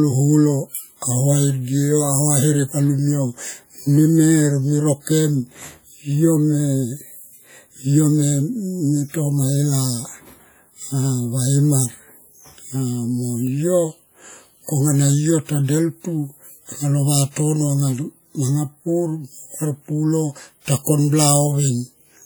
holo au ya e die herek alumyo hemer me rokem yo me tomae la mar mo yo konga na yo ta deltu alo vatono anga pur. Varpule ta kon bla oh veng